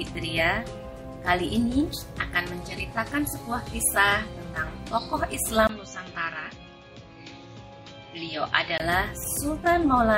Fitria, kali ini akan menceritakan sebuah kisah tentang tokoh Islam Nusantara. Beliau adalah Sultan Maulana